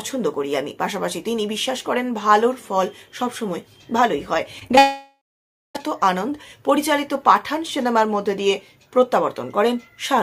পছন্দ করি আমি পাশাপাশি তিনি বিশ্বাস করেন ভালোর ফল সবসময় ভালোই হয় গেল আনন্দ পরিচালিত পাঠান সিনেমার মধ্যে দিয়ে প্রত্যাবর্তন করেন শাহরুখ